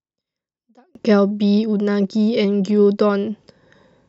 Dak Galbi Unagi and Gyudon